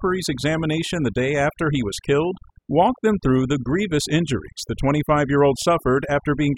Arbery's examination the day after he was killed, walked them through the grievous injuries the 25 year old suffered after being